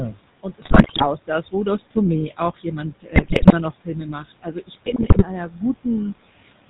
Und es war Klaus da, ist Rudolf Thomé, auch jemand, äh, der immer noch Filme macht. Also ich bin in einer guten,